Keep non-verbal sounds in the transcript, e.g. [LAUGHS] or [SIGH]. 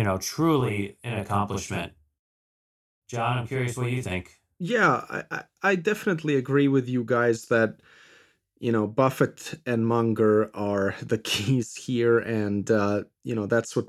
know truly an accomplishment. John, I'm curious what you think. Yeah, I, I definitely agree with you guys that you know, Buffett and Munger are the [LAUGHS] keys here, and uh, you know that's what